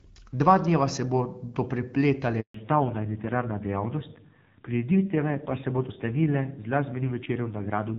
Dva dneva se bodo prepletale razstavna in literarna dejavnost, prireditve pa se bodo sklenile z glasbenim večerom na gradu